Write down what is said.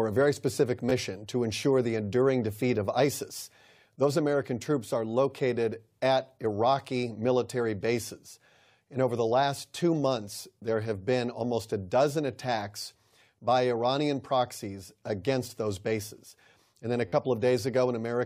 a very specific mission to ensure the enduring defeat of ISIS. Those American troops are located at Iraqi military bases. And over the last two months, there have been almost a dozen attacks by Iranian proxies against those bases. And then a couple of days ago, an American